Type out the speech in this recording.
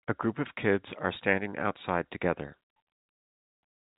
A group of kids are standing outside together.